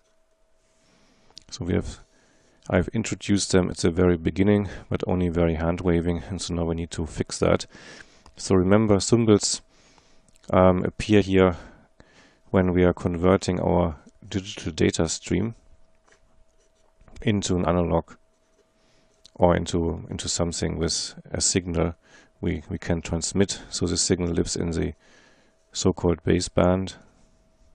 So we have, I've introduced them at the very beginning, but only very hand waving. And so now we need to fix that. So remember symbols um, appear here when we are converting our digital data stream into an analog or into into something with a signal we, we can transmit. So the signal lives in the so-called baseband.